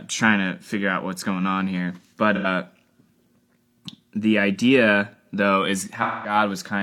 trying to figure out what's going on here. But uh, the idea though is how God was kind